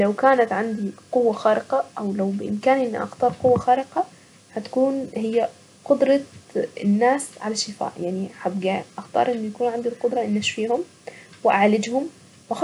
لو كانت عندي قوة خارقة، أو لو بامكاني اني اختار قوة خارقة هتكون هي قدرة الناس على الشفاء. يعني هبقى اختار انه يكون عنده القدرة ان اشفيهم واعالجهم،